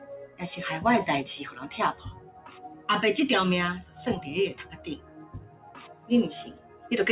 也是害我的代志，互人拆破。阿伯这条命就算伫伊个头壳顶。你唔信，你就继